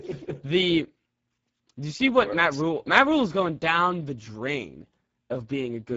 week. the do you see what Matt Rhule? Matt Rhule is going down the drain of being a good